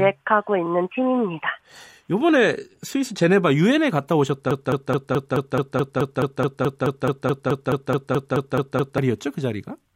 기획하고 있는 팀입니다. 요번에 스위스 제네바 유엔에 갔다 오셨다고요, 자리였죠, 그 자리가?